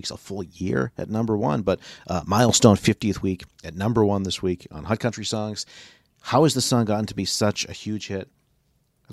a full year at number one. But uh, milestone 50th week at number one this week on Hot Country Songs. How has the song gotten to be such a huge hit? That's